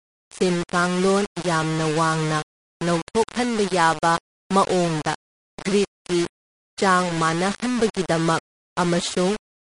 ꯁꯤꯟꯀꯥꯡꯂꯣꯟ ꯌꯥꯝꯅ ꯋꯥꯡꯅ ꯅꯧꯊꯣꯛꯍꯟꯕ ꯌꯥꯕ ꯃꯥꯑꯣꯡꯗ ꯒ꯭ꯔꯤꯗ ꯀꯤ ꯆꯥꯡ ꯃꯥꯅꯍꯟꯕꯒꯤꯗꯃꯛ ꯑꯃꯁꯨꯡ